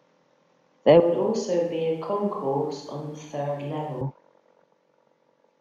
There would also be a concourse on the third level.